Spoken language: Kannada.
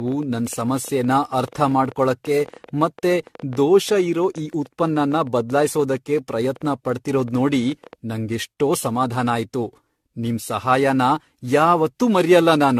ನನ್ ಸಮಸ್ಯೆನ ಅರ್ಥಮಾಡ್ಕೊಳಕ್ಕೆ ಮತ್ತೆ ದೋಷ ಇರೋ ಈ ಉತ್ಪನ್ನನ ಬದ್ಲಾಯ್ಸೊದಕ್ಕೆ ಪ್ರಯತ್ನ ಪಡ್ತಿರೋದ್ನೋಡಿ ನಂಗೆಷ್ಟೋ ಸಮಾಧಾನ ಆಯ್ತು, ನಿಮ್ ಸಹಾಯನ ಯಾವತ್ತೂ ಮರ್ಯಲ್ಲ ನಾನು.